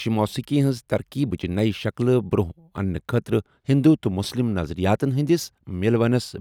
موسیقی ہنٛز ترکیبٕچ نیہِ شکلہٕ برونٛہہ آنہٕ خٲطرٕ ہندو تہٕ مسلم نظریاتَن ہنٛدِس مِلوَنَس